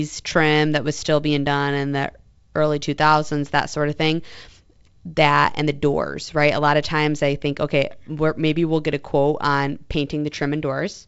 trim that was still being done in the early 2000s, that sort of thing that and the doors, right? A lot of times I think, okay, maybe we'll get a quote on painting the trim and doors.